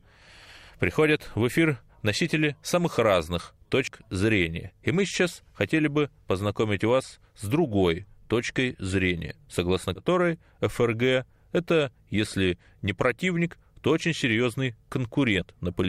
приходят в эфир носители самых разных точек зрения. И мы сейчас хотели бы познакомить вас с другой точкой зрения, согласно которой ФРГ – это, если не противник, это очень серьезный конкурент на